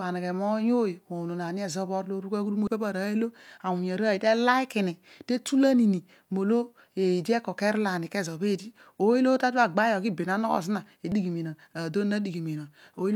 aneghe moony ooy monon ezo orol orugh aghudum odi. ipa pa arooy teliki. etulan hini leede kecrol ani keedi ooy lo ta tol agbaay iben anogho zina. adon dighi minen edie na dighi minon. ooy